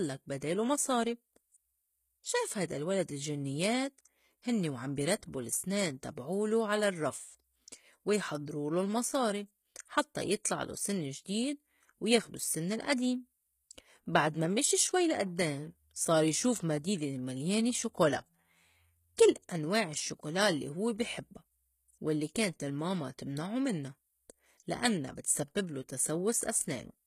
بديلو مصاري شاف هيدا الولد الجنيّات هنّي وعم بي رتبوا لسنان تبعولو على الرّف ويحضرولو المصاري حتّى يِطْلَعْلو سن جديد وياخدو السّن القديم بعد ما مشي شوي لإدام صار يشوف مدينة مليانه شوكولا كِل أنواع الشّوكولا لّي هوّ بي حِبّا والّي كانت الماما تمنعوا مِنّا لأنّا بتسببلو تسوّس أسنانه.